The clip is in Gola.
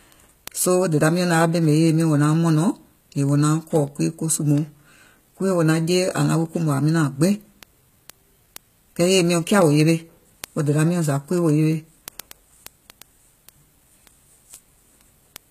soo wo dèda miɔ̀ŋ naŋ wa ɓèmè yèye miɔ̀ŋ wò nauŋ mɔ̀nɔ̀ŋ yèè wò nauŋ kɔ̀ɔ̀ kuii ko sùgbùu, kuii wò naŋ jeè àŋ naŋ wi kòmò yàwi nààŋ gbiŋ. Kɛɛ wo yèye miɔ̀ŋ kià wò yewe wo dèda miɔ̀ŋ zà kuii wò yewe.